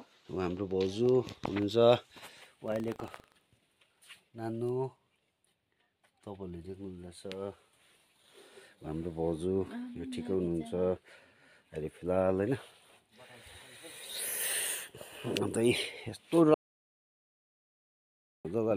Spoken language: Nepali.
हाम्रो भाउजू हुनुहुन्छ अहिलेको नानु तपाईँहरूले देख्नुहुँदो रहेछ हाम्रो भाउजू यो ठिकै हुनुहुन्छ अहिले फिलहाल होइन अन्त यस्तो डरलाग्दो तपाईँहरूलाई